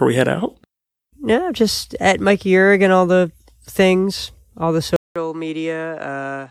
we head out? No, just at Mikey Erg and all the things, all the social media. Uh,